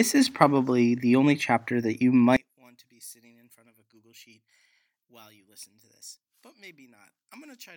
This is probably the only chapter that you might want to be sitting in front of a Google Sheet while you listen to this, but maybe not. I'm going to try